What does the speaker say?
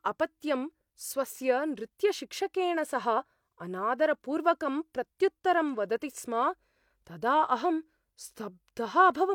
अपत्यं स्वस्य नृत्यशिक्षकेन सह अनादरपूर्वकं प्रत्युत्तरं वदति स्म तदा अहं स्तब्धः अभवम्।